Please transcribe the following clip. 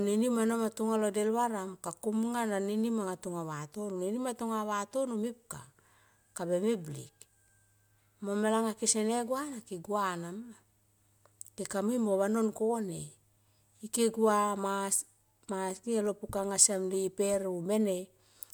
nenim ano matong lo del varam ka kom nga ne nim ang tonga vatano. Ne nim anga tonga vatono mepka kabe meblik mo malanga kese gua na ke gua nama ke ka mui mo vanon kone ike gua maske alo pukanga siam le per oh mene